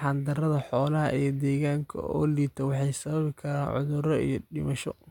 Arxan darada xoolaha iyo deegaanka oo liita waxay sababi karaan cuduro iyo dhimasho.